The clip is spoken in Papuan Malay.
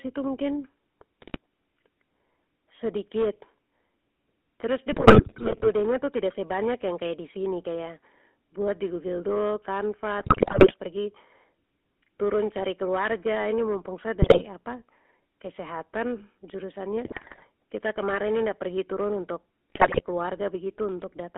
itu mungkin. Sedikit, terus de pu metodenya itu tidak sebanyak yang kaya disini kaya, buat di google doc canva ato kita harus pergi, turun cari keluarga ini mumpung sa dari kesehatan jurusannya, kita kemarin ni ada pergi turun untuk cari keluarga begitu untuk data